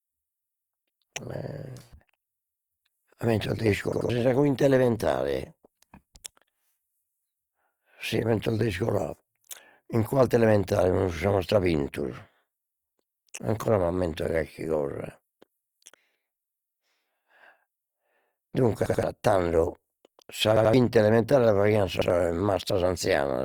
ammentos de iscola, si sa quinta elementare de iscola in quarta elementare fimus cun sa mastra Pintus, ancora m'ammento 'e carchi cosa, duncas tando sa quinta elementare la faghian sas mastras anzianas,